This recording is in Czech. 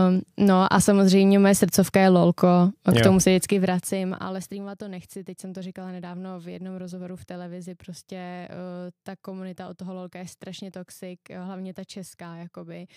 no a samozřejmě moje srdcovka je lolko, k jo. tomu se vždycky vracím, ale streamovat to nechci, teď jsem to říkala nedávno v jednom rozhovoru v televizi, prostě uh, ta komunita od toho lolka je strašně toxic, eh, hlavně ta česká jakoby